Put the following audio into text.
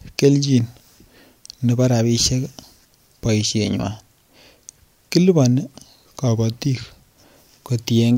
kelchinoik nebo rabisiek boisienywa kiliponi kabatik kotienge